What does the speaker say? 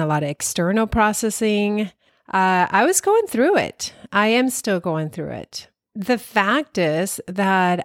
a lot of external processing. Uh, I was going through it. I am still going through it the fact is that